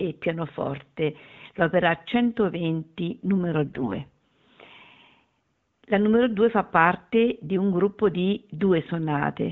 e pianoforte, l'opera 120 numero 2. La numero 2 fa parte di un gruppo di due sonate,